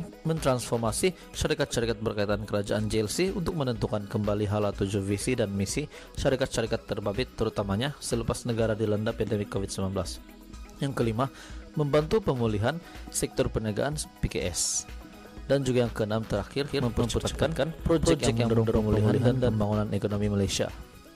mentransformasi syarikat-syarikat berkaitan kerajaan JLC untuk menentukan kembali hala tujuh visi dan misi syarikat-syarikat terbabit terutamanya selepas negara dilanda pandemi COVID-19. Yang kelima, membantu pemulihan sektor perniagaan PKS. Dan juga yang keenam terakhir, mempercepatkan proyek yang mendorong pemulihan dan pembangunan ekonomi Malaysia.